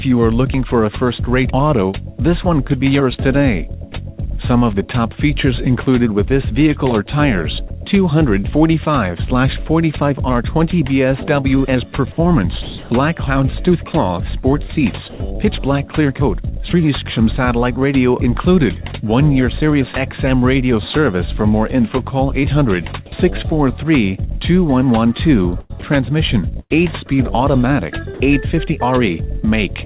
you are looking for a first-rate auto, this one could be yours today. Some of the top features included with this vehicle are tires, 245-45R20BSWS Performance, Black Houndstooth Cloth Sport Seats, Pitch Black Clear Coat, Sirius Satellite Radio included, 1-year Sirius XM radio service for more info call 800-643-2112 transmission, 8-speed automatic, 850RE, make,